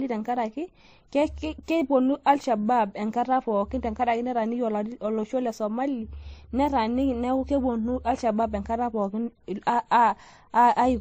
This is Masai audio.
tenkaraki kepuonu alshabaab enkata pookin, tenkaraki netaaniki olosho le somali, netaaniki neeku kepuonu alshabaab enkata pookin aar